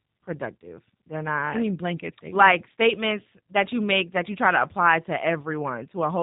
productive. They're not. I mean, blanket statements. Like statements that you make that you try to apply to everyone, to a whole